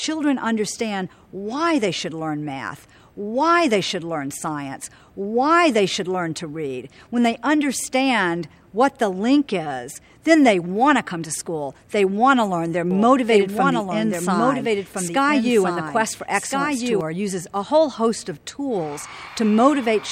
children understand why they should learn math, why they should learn science, why they should learn to read. When they understand what the link is, then they want to come to school. They want to learn. They're motivated from the inside. Sky U and the Quest for Excellence Tour uses a whole host of tools to motivate